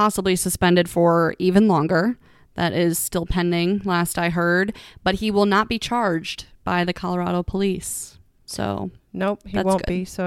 possibly suspended for even longer. That is still pending, last I heard. But he will not be charged by the Colorado police. So Nope, he that's won't good. be. So